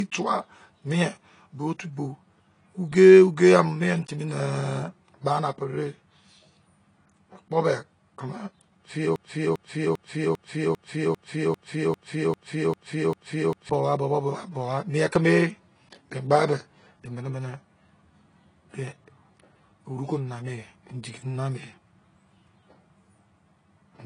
tuwa mien bo otu bo uge uge a mu mien timi nee eh gba na prere o bo be kala fe ye bo ya mein ke me egba de e mene mene oni ke nana me mdi ke nana me